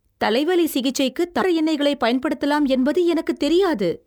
தலைவலி சிகிச்சைக்கு எண்ணெய்களை பயன்படுத்தலாம் என்பது எனக்குத் தெரியாது.